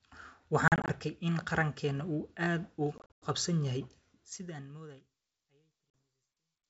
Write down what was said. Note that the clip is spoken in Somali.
"Waxaan aragnay in qarankeena uu aad uga qaybsan yahay sidii aan moodayay", ayay tiri Mrs. Clinton.